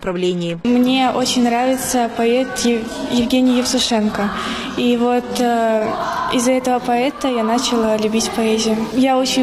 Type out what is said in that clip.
направлении. Мне очень нравится поэт Евгений Евсушенко. И вот э, из-за этого поэта я начала любить поэзию. Я очень